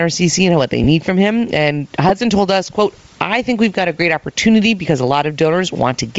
NRCC and what they need from him. And Hudson told us, quote, I think we've got a great opportunity because a lot of donors want to